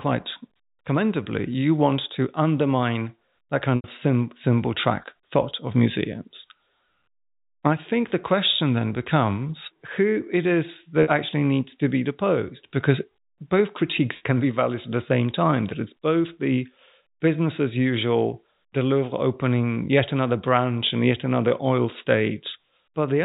quite commendably, you want to undermine that kind of sim- symbol track thought of museums. I think the question then becomes who it is that actually needs to be deposed, because both critiques can be valid at the same time, that it's both the business as usual, the Louvre opening yet another branch and yet another oil state, but the